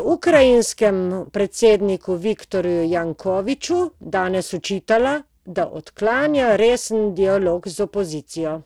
ukrajinskemu predsedniku Viktorju Janukoviču danes očitala, da odklanja resen dialog z opozicijo.